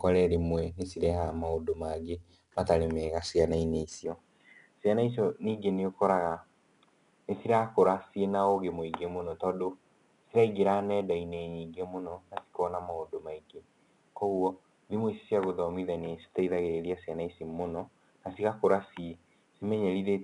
ũkore rĩmwe nĩ cirehaga maũndũ mangĩ matarĩ mega ciana-inĩ icio. Ciana icio ningĩ nĩ ũkoraga nĩ cirakũra cirĩ na ũgĩ mũingĩ mũno, tondũ ciraingĩra nenda-inĩ nyingĩ mũno na cikona maũndũ maingĩ. Koguo thimũ icia gũthomithania nĩ citeithagĩrĩria ciana ici mũno na cigakũra cimenyerithĩtio